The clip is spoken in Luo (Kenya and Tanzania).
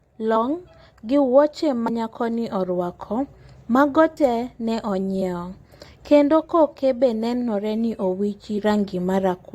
long gi wuoche nyako ni orwako mago tee ne onyiewo, kendo koke be nenore ni owichi rangi marakwaro